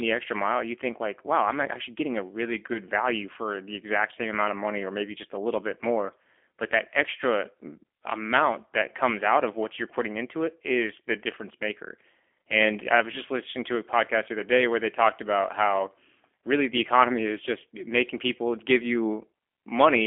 the extra mile, you think like, "Wow, I'm actually getting a really good value for the exact same amount of money, or maybe just a little bit more." But that extra amount that comes out of what you're putting into it is the difference maker. And I was just listening to a podcast the other day where they talked about how really the economy is just making people give you money